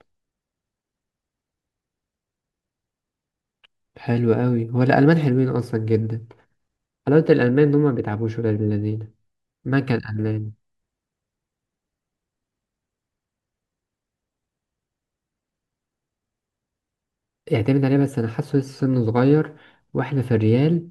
حلو قوي هو الالمان حلوين اصلا جدا حلاوه الالمان ان هم ما بيتعبوش ولا بالذين ما كان المان يعتمد عليه بس انا حاسه لسه سنه صغير واحنا في الريال